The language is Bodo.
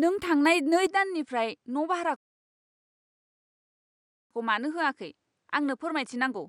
नों थांनाय नै दाननिफ्राय न' बाह्राखौ मानो होआखै ? आंनो फोरमायथि नांगौ।